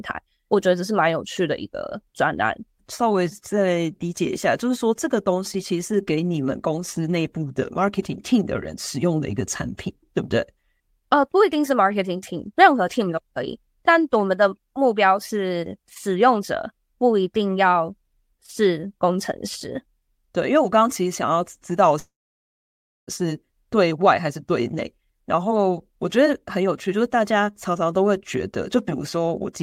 台，我觉得这是蛮有趣的一个专栏。稍微再理解一下，就是说这个东西其实是给你们公司内部的 marketing team 的人使用的一个产品，对不对？呃，不一定是 marketing team，任何 team 都可以。但我们的目标是使用者，不一定要是工程师。对，因为我刚刚其实想要知道，是对外还是对内。然后我觉得很有趣，就是大家常常都会觉得，就比如说我今